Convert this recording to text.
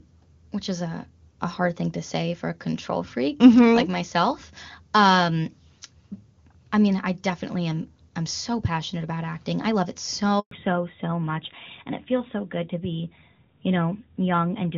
which is a a hard thing to say for a control freak mm-hmm. like myself. Um, I mean, I definitely am. I'm so passionate about acting. I love it so so so much, and it feels so good to be, you know, young and